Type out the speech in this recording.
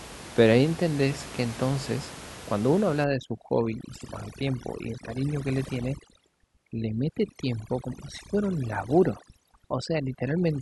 Pero ahí entendés que entonces, cuando uno habla de su hobby y su pasatiempo y el cariño que le tiene, le mete tiempo como si fuera un laburo. O sea, literalmente,